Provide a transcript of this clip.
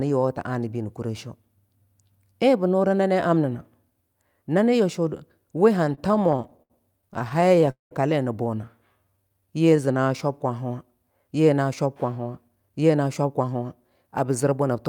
yuwo ta anabe i kure sheaw eing bii nuri nani amnina nani yashu we han thamo a haye yakale na bunah yii zina shwab kwahewai yii zina shwab kwahewa yii na shwab kwahewa abii zirbu zinab